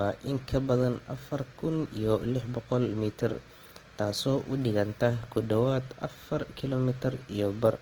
in ka badan afar kun iyo lix boqol mitir, taasoo u dhiganta ku dhawaad afar kilomitir iyo bar.